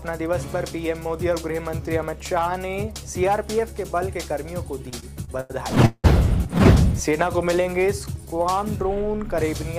दिवस पर पीएम मोदी और गृह मंत्री अमित शाह ने सीआरपीएफ के बल के कर्मियों को दी बधाई सेना को मिलेंगे स्क्वाम ड्रोन करेबनियाई